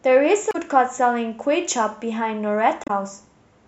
there is food court selling Kway Chap behind Noreta's house